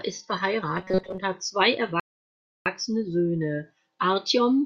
ist verheiratet und hat zwei erwachsene Söhne, Artjom